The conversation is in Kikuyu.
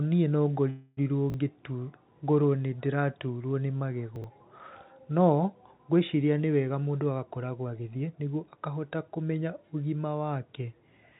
niĩ no ngorirwo ngĩturwo, ngorwo nĩ ndĩraturwo nĩ magego, no ngwĩciria nĩ wega mũndũ agakorwo agĩthiĩ, nĩguo akahota kũmenya ũgima wake